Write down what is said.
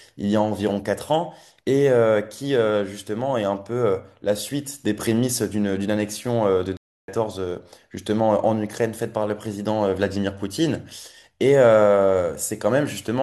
il y a environ 4 ans et euh, qui euh, justement est un peu euh, la suite des prémices d'une d'une annexion euh, de 2014 euh, justement euh, en Ukraine faite par le président euh, Vladimir Poutine. Et euh, c'est quand même justement